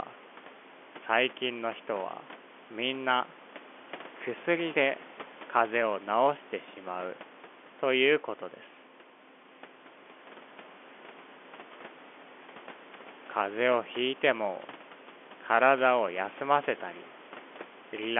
最近の人はみんな薬で風邪を治してしまうということです。風邪をひいても体を休ませたりリ